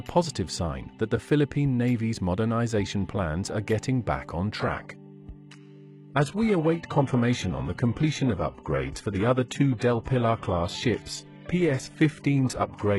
positive sign that the Philippine Navy's modernization plans are getting back on track. As we await confirmation on the completion of upgrades for the other two Del Pilar-class ships, PS-15's upgrades